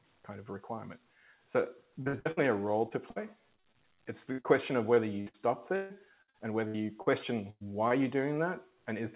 kind of requirement. So there's definitely a role to play. It's the question of whether you stop there and whether you question why you're doing that, and is